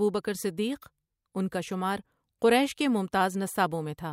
Abu Bakr Siddiq ان کا شمار قریش کے ممتاز نسابوں میں تھا۔